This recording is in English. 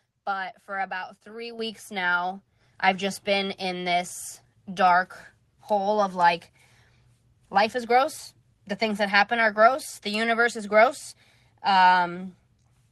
but for about three weeks now, I've just been in this dark hole of like, life is gross, the things that happen are gross. The universe is gross. Um,